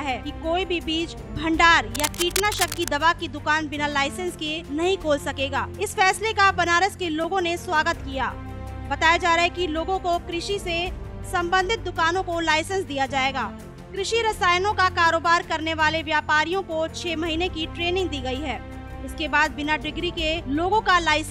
है कि कोई भी बीज भंडार या कीटनाशक की दवा की दुकान बिना लाइसेंस के नहीं खोल सकेगा इस फैसले का बनारस के लोगों ने स्वागत किया बताया जा रहा है कि लोगों को कृषि से संबंधित दुकानों को लाइसेंस दिया जाएगा कृषि रसायनों का कारोबार करने वाले व्यापारियों को छह महीने की ट्रेनिंग दी गई है इसके बाद बिना डिग्री के लोगों का लाइसेंस